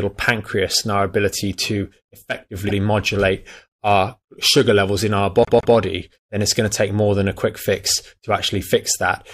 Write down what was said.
little pancreas and our ability to effectively modulate our sugar levels in our body, then it's going to take more than a quick fix to actually fix that.